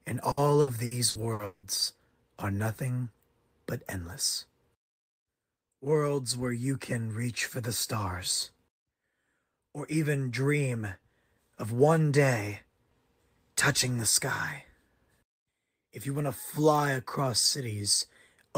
in all of these worlds are nothing but endless. Worlds where you can reach for the stars or even dream of one day touching the sky. If you want to fly across cities,